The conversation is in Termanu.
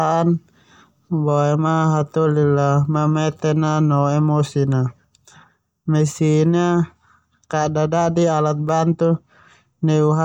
boema hataholi a mameten a no emosin a. Mesin ia kada da'di alat bantu neu